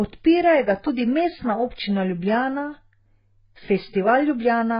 Podpirajo ga tudi Mestna občina Ljubljana, Festival Ljubljana